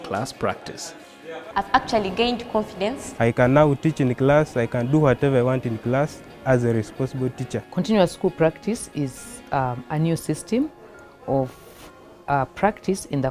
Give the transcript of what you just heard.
class practice. I've actually gained confidence. I can now teach in class. I can do whatever I want in class as a responsible teacher. Continuous school practice is um, a new system of uh, practice in the